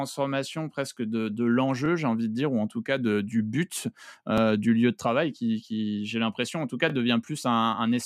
transformation presque de, l'enjeu, j'ai envie de dire, ou en tout cas du but du lieu de travail qui, j'ai l'impression, en tout cas, devient plus un